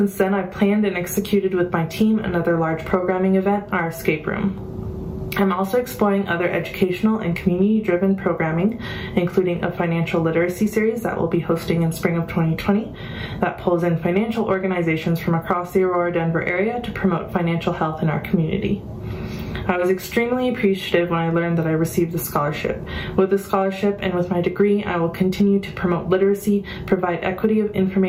Since then, I've planned and executed with my team another large programming event, our escape room. I'm also exploring other educational and community driven programming, including a financial literacy series that we'll be hosting in spring of 2020 that pulls in financial organizations from across the Aurora Denver area to promote financial health in our community. I was extremely appreciative when I learned that I received the scholarship. With the scholarship and with my degree, I will continue to promote literacy, provide equity of information